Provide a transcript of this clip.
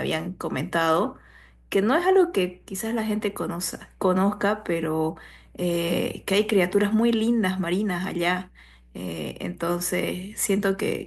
habían comentado, que no es algo que quizás la gente conoza- conozca, pero eh, que hay criaturas muy lindas marinas allá. Eh, entonces, siento que,